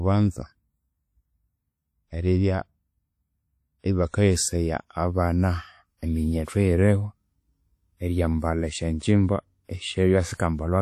Olhokubanza eribya ibakaghesaya abana, eminyethu eyiriho, eryambalha esyanjimba esyabya sikambalhwa